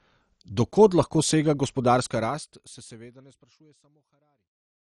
Do kod lahko sega gospodarska rast, se seveda ne sprašuje samo Harari.